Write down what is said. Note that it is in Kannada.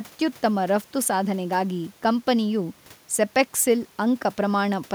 ಅತ್ಯೂತ್ತಮ ರಪ್ತು ಸಾಧನೆಗಾಗಿ ಕಂಪನಿಯು ಸೆಪೆಕ್ಸಿಲ್ ಅಂಕ ಪ್ರಮಾಣಪತ್ರವನ್ನು